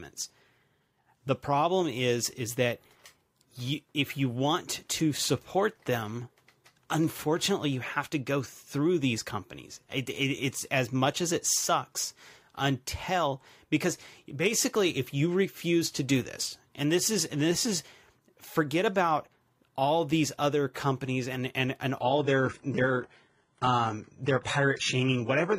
arguments. The problem is is that you, if you want to support them, unfortunately, you have to go through these companies. It, it, it's as much as it sucks until because basically if you refuse to do this and this is and this is forget about all these other companies and and and all their their um, their pirate shaming, whatever